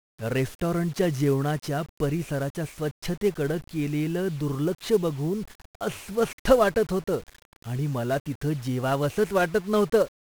रेस्टॉरंटच्या जेवणाच्या परिसराच्या स्वच्छतेकडं केलेलं दुर्लक्ष बघून अस्वस्थ वाटत होतं आणि मला तिथं जेवावंसंच वाटत नव्हतं.